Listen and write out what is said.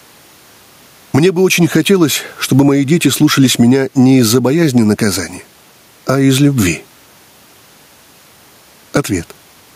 Мне бы очень хотелось, чтобы мои дети слушались меня не из-за боязни наказания, а из любви. Ответ.